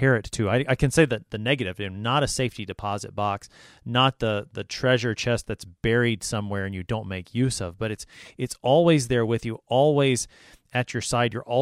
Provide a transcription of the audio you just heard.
it to. I, I can say that the negative, you know, not a safety deposit box, not the the treasure chest that's buried somewhere and you don't make use of, but it's it's always there with you, always at your side. You're